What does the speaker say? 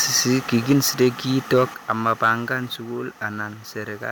Kikinsde kiitok amapang'an sukul ana serikalit